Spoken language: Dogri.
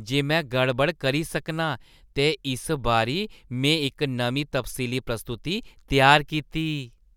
जे में गड़बड़ करी सकनां ते इस बारी में इक नमीं तफसीली प्रस्तुति त्यार कीती।